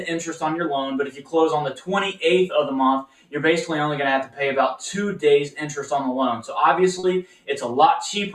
interest on your loan, but if you close on the 28th of the month, you're basically only going to have to pay about two days interest on the loan. So obviously, it's a lot cheaper